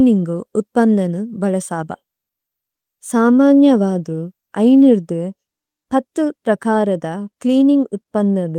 Cleaning ഉത്പന്നനു ബലസബ। സാമന്യവദു അയ്നിര്ദു പത്തു പ്രകാരദ ച്ലേഅനിന്ഗ് ഉത്പന്നദു